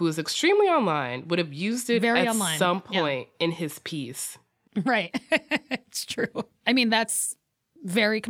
is extremely online, would have used it Very at online. some point yeah. in his piece. Right. it's true. I mean, that's very